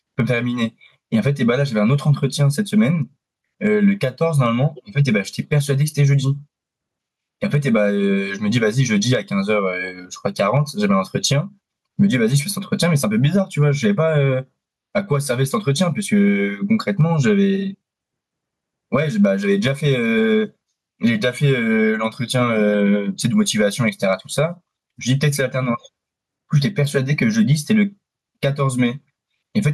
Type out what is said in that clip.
peux me faire éliminer. Et en fait, et ben là, j'avais un autre entretien cette semaine, euh, le 14 normalement, en fait, et ben, j'étais persuadé que c'était jeudi. Et en fait, eh ben, euh, je me dis, vas-y, jeudi à 15 heures euh, je crois 40, j'avais un entretien. Je me dis, vas-y, je fais cet entretien, mais c'est un peu bizarre, tu vois. Je savais pas euh, à quoi servait cet entretien, puisque euh, concrètement, j'avais ouais, j'ai- bah, j'avais déjà fait, euh, j'ai déjà fait euh, l'entretien euh, tu sais, de motivation, etc. Tout ça. Je dis, peut-être c'est l'alternance. Du coup, j'étais persuadé que jeudi, c'était le 14 mai. Et en fait,